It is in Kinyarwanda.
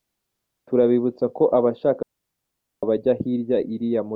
Turabibutsa ko abashaka bajya hirya iriya